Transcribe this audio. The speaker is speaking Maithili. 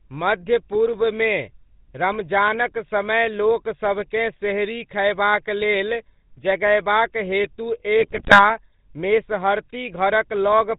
मध्य पूर्वमे, रमजानक समय लोक सभकेँ सेहरी खयबाक लेल जगयबाक हेतु एक टा मेसहरती घरक